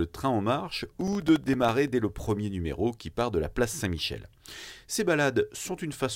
le train en marche ou de démarrer dès le premier numéro qui part de la place Saint-Michel. Ces balades sont une façon